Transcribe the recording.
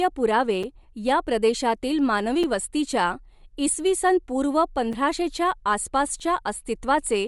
पुरावे या प्रदेशातील मानवी वस्तीच्या इसवी सन पूर्व पंधराशेच्या आसपासच्या अस्तित्वाचे